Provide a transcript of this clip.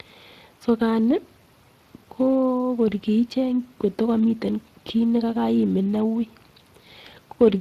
Sokani ko kor kicheny koto kamitei kit koto kaiimin neui, kor